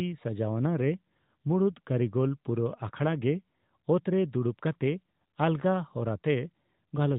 ᱥᱟᱡᱟᱣᱱᱟᱨᱮ, ᱢᱩᱬᱩᱫ ᱠᱟᱹᱨᱤᱜᱚᱞ ᱯᱩᱨᱟᱹ ᱟᱠᱷᱲᱟᱜᱮ ᱚᱛᱨᱮ ᱫᱩᱲᱩᱵ ᱠᱟᱛᱮ ᱟᱞᱜᱟ ᱦᱚᱨᱟᱛᱮ